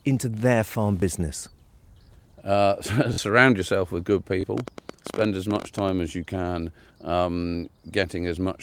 into their farm business? Uh, surround yourself with good people. Spend as much time as you can um, getting as much